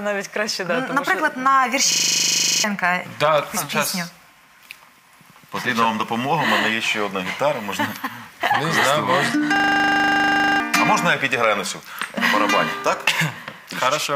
навіть краще да, ну, Наприклад, що... на вірші Шевченка да, пісню. Потрібна вам допомога, в мене є ще одна гітара, можна. Не знаю, можна. А можна я підіграю на всю барабані, так? Хорошо.